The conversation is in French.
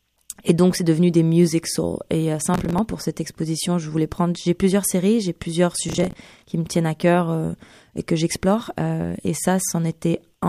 donc c'est devenu des music soul. Et simplement pour cette exposition, je voulais prendre. J'ai plusieurs séries, j'ai plusieurs sujets qui me tiennent à cœur et que j'explore. et ça, c'en était